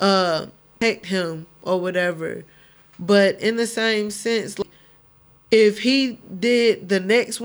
uh protect him or whatever. But in the same sense, if he did the next